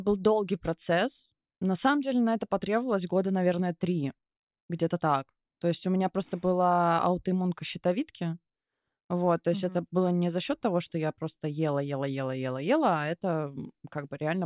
был долгий процесс. На самом деле на это потребовалось года, наверное, три, где-то так. То есть у меня просто была аутоиммунка щитовидки. Вот, то есть mm-hmm. это было не за счет того, что я просто ела, ела, ела, ела, ела, а это как бы реально